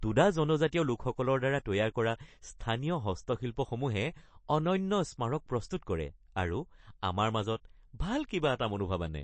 টোডা জনজাতীয় লোকসকলৰ দ্বাৰা তৈয়াৰ কৰা স্থানীয় হস্তশিল্পসমূহে অনন্য স্মাৰক প্ৰস্তুত কৰে আৰু আমাৰ মাজত ভাল কিবা এটা মনোভাব আনে।